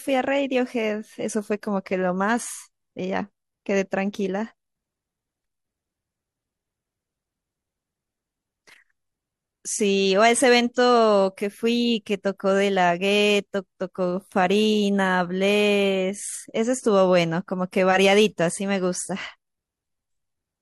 fui a Radiohead, eso fue como que lo más, y ya, quedé tranquila. Sí, o a ese evento que fui, que tocó De La Ghetto, tocó Farina, Bless, ese estuvo bueno, como que variadito, así me gusta.